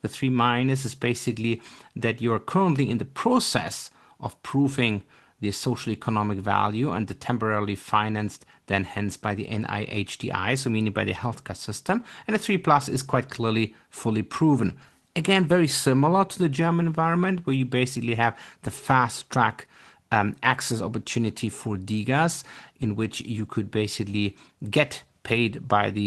The three minus is basically that you are currently in the process of proving the social economic value and the temporarily financed then hence by the NIHDI, so meaning by the healthcare system, and the 3 plus is quite clearly fully proven. Again, very similar to the German environment where you basically have the fast track um, access opportunity for DIGAs, in which you could basically get paid by the